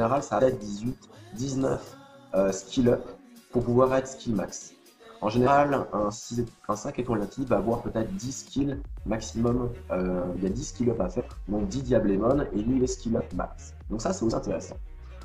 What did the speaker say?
général, ça n'a 17, 18, 19 skill up pour pouvoir être skill max. En général, un, 5 étoiles va bah, avoir peut-être 10 skills maximum. Euh, il y a 10 skill up à faire, donc 10 Diablemon et lui, il est skill up max. Donc ça, c'est aussi intéressant.